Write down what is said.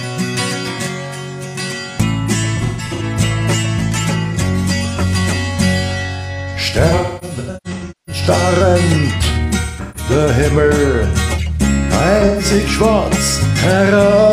Sternen starrend blickt der Himmel eisig schwarz herab